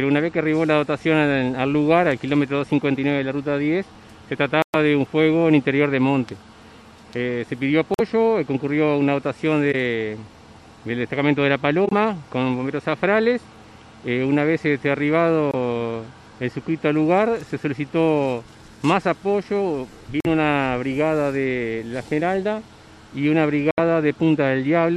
pero una vez que arribó la dotación al, lugar, al kilómetro 259 de la ruta 10, se trataba de un fuego en interior de monte. Eh, se pidió apoyo, eh, concurrió una dotación del destacamento de La Paloma con bomberos afrales. Eh, una vez este, arribado el suscrito al lugar, se solicitó más apoyo, vino una brigada de La Esmeralda, y una brigada de Punta del Diablo,